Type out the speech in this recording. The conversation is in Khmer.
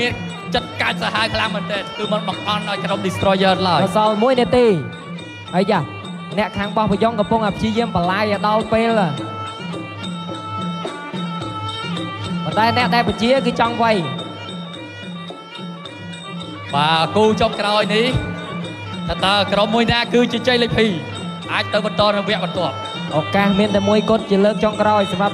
មានចិត្តកាច់សាហាវខ្លាំងមែនទែនគឺមិនបង្អន់ដល់ក្រុម Destroyer ឡើយសល់1នាទីហើយយ៉ាអ្នកខាងបោះប្រយ៉ងកំពុងតែព្យាយាមបន្លាយឲ្យដល់ពេលប៉ុន្តែអ្នកដែលបញ្ជាគឺចង់វៃបាទគូចុងក្រោយនេះតើតើក្រុមមួយណាគឺជាជ័យលេខ2អាចទៅបន្តនៅវគ្គបន្ទាប់ឱកាសមានតែមួយគត់ជាលើកចុងក្រោយសម្រាប់